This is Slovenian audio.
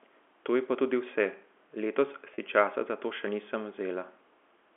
To je pa tudi vse, letos si časa za to še nisem vzela.